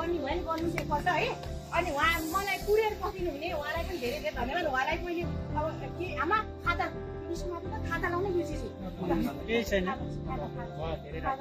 बन्ने भयो नि बन्नु चाहिँ पर्छ है अनि उहाँ मलाई कुरियर पठिनु हुने उहाँलाई पनि धेरै धेरै धन्यवाद उहाँलाई मैले अब के आमा खाता उसमा त खाता लाउनै बिर्सेछु